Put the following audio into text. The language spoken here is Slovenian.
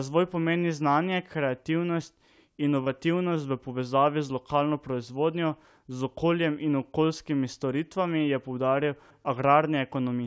Razvoj pomeni znanje, kreativnost, inovativnost, v povezavi z lokalno proizvodnjo, z okoljem in okoljskimi storitvami, je poudaril agrarni ekonomist.